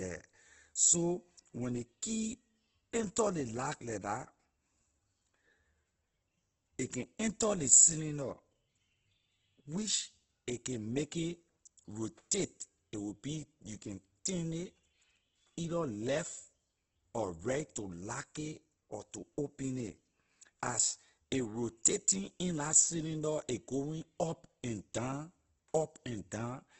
so when ley key enter ley lock leh dah a can enter ley cylinder which a can make a rotate a will be you can turn it either left or right to lack a or to open it as a rotating in la cylinder a going up and down up and down